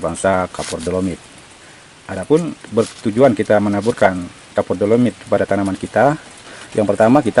sebangsa kapur dolomit. Adapun bertujuan kita menaburkan dolomit pada tanaman kita yang pertama kita